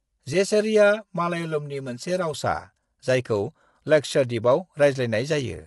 जेसेरीआ मालयालमनि मोनसे रावसा जायखौ लक्षद्वीपआव रायज्लायनाय जायो।